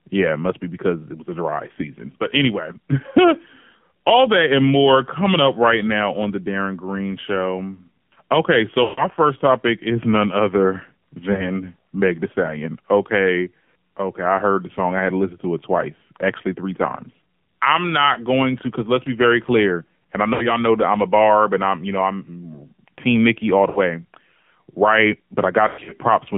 Yeah, it must be because it was a dry season. But anyway, all that and more coming up right now on the Darren Green Show. Okay, so first topic is none other than Meg Thee Stallion. Okay, okay, I heard the song. I had to listen to it twice, actually three times. I'm not going to, because let's be very clear and I know know that I'm a barb and I'm, you know, I'm Team Nicki all the way, right? But I got to give props when